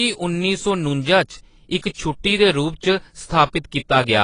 उन्नी सौ नुंजा च इक छुट्टी दे रूप च स्थापत कीता गेआ